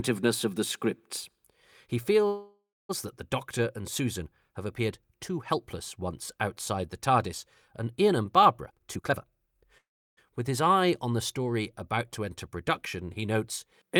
inventiveness of the scripts. He feels that the Doctor and Susan have appeared too helpless once outside the TARDIS, and Ian and Barbara too clever. With his eye on the story about to enter production, he notes